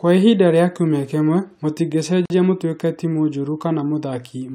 Kwa ihinda rĩa kiumia kĩmwe, mũtingĩcenjia mũtuĩke timu njũru kana mũthaki